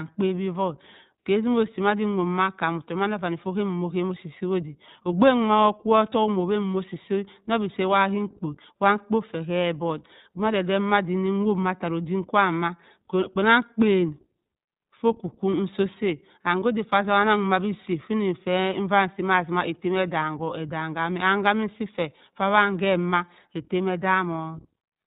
pawwi ke simosi ma deen owobua ma kam ottoku manda wani fo ham-ohami osi-si kkoda ogbu wa kwa ottoku omo wammo osisi not be say okpo-kpo ki orrong wa mkpo fa he but madadma pe wowbu ttara odin kwaam mar kpe nnang kpan ffo oku-ku nn sosaa ottouk kko di annan ma be si fe ifan si mazima ettem edam-o edam kkam-and nnka be si fe awany ke emma ettem e dam-o.